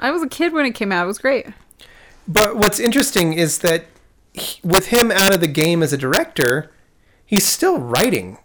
I was a kid when it came out. It was great. But what's interesting is that he, with him out of the game as a director, he's still writing